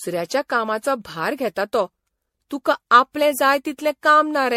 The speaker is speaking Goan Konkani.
दुसऱ्याच्या कामाचो भार घेता तो, तुका आपलें जाय तितलें काम ना